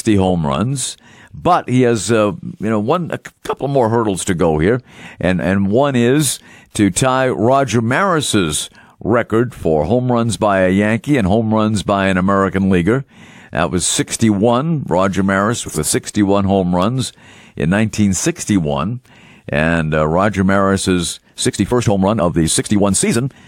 home runs, but he has uh, you know one a couple more hurdles to go here, and and one is to tie Roger Maris's record for home runs by a Yankee and home runs by an American leaguer. That was 61. Roger Maris with 61 home runs in 1961, and uh, Roger Maris's 61st home run of the 61 season